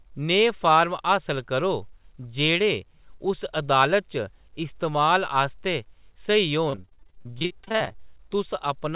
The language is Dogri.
नेह् फार्म हासल करो जेह्‌‌ड़े उस अदालत च इस्तेमाल आस्तै स्हेई होन जित्थै तुस अपना